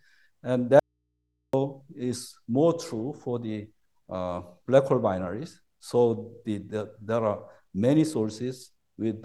And that also is more true for the uh, black hole binaries so the, the, there are many sources with